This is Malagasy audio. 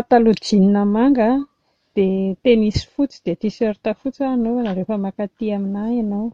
pataloha jean manga, dia tennis fotsy, dia T-shirt fotsy hoa anaovana rehefa mankaty aminà ianao.